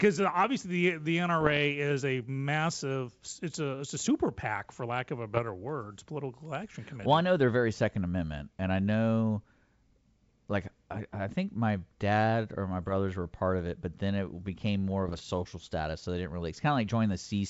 because obviously the the NRA is a massive it's a it's a super PAC for lack of a better word it's political action committee. Well, I know they're very Second Amendment, and I know like I, I think my dad or my brothers were part of it, but then it became more of a social status, so they didn't really. It's kind of like joining the